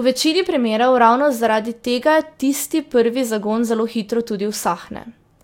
večini primerov ravno zaradi tega tisti prvi zagon zelo hitro tudi usahne.